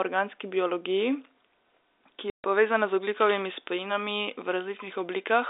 organski biologiji, ki povezana z ogljikovimi spojinami v različnih oblikah,